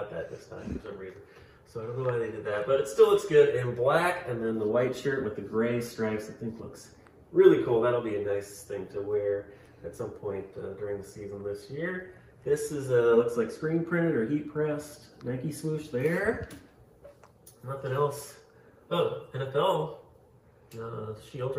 that this time for some reason. So I don't know why they did that, but it still looks good in black. And then the white shirt with the gray stripes, I think looks really cool. That'll be a nice thing to wear at some point uh, during the season this year. This is a, uh, looks like screen printed or heat pressed Nike swoosh there. Nothing else. Oh, NFL uh, shield